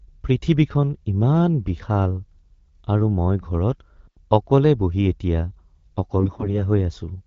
পৃথিৱীখন ইমান বিশাল আৰু মই ঘৰত অকলে বহি এতিয়া অকলশৰীয়া হৈ আছোঁ।